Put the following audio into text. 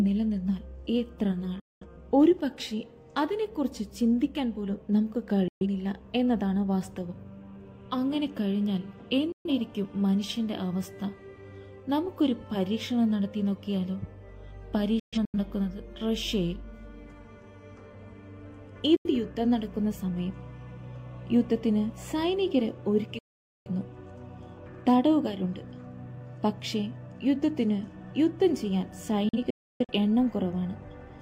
നിലനിന്നാൽ എത്ര നാൾ ഒരു പക്ഷേ അതിനെക്കുറിച്ച് ചിന്തിക്കാൻ പോലും നമുക്ക് കഴിയുന്നില്ല എന്നതാണ് വാസ്തവം അങ്ങനെ കഴിഞ്ഞാൽ എന്തായിരിക്കും മനുഷ്യന്റെ അവസ്ഥ നമുക്കൊരു പരീക്ഷണം നടത്തി നോക്കിയാലോ പരീക്ഷണം നടക്കുന്നത് റഷ്യയിൽ ഇത് യുദ്ധം നടക്കുന്ന സമയം യുദ്ധത്തിന് സൈനികരെ ഒരുക്കിക്കൊണ്ടിരിക്കുന്നു തടവുകാരുണ്ട് പക്ഷേ യുദ്ധത്തിന് യുദ്ധം ചെയ്യാൻ സൈനികരുടെ എണ്ണം കുറവാണ്